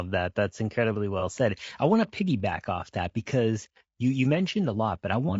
that. That's incredibly well said. I want to piggyback off that because you you mentioned a lot, but I want